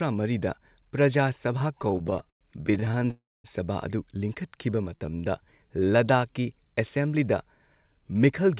ꯃꯔꯤꯗ ꯄ꯭ꯔꯖꯥ ꯁꯚꯥ ꯀꯧꯕ ꯕꯤꯙꯥꯟ ꯁꯚꯥ ꯑꯗꯨ ꯂꯤꯡꯈꯠꯈꯤꯕ ꯃꯇꯝꯗ ꯂꯗꯥꯈꯀꯤ ꯑꯦꯁꯦꯝꯕ꯭ꯂꯤꯗ ꯃꯤꯈꯜꯒꯤ